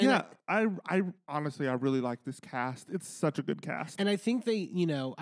And yeah, I, I, I honestly I really like this cast. It's such a good cast. And I think they, you know,